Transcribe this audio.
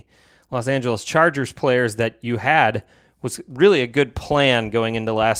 Los Angeles Chargers players that you had was really a good plan going into last